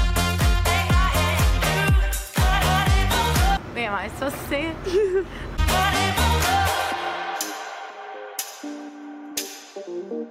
I supposed to say